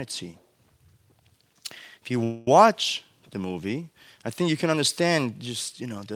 If you watch the movie, I think you can understand just, you know, the,